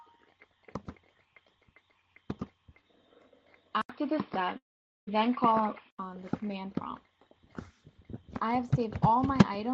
After this step, then call upon the command prompt. I have saved all my items